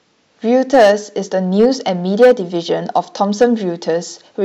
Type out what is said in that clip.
Reuters is the news and media division of Thomson Reuters